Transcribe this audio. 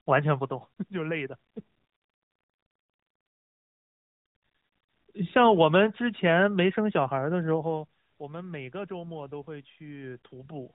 完全不动，就累的。像我们之前没生小孩儿的时候，我们每个周末都会去徒步，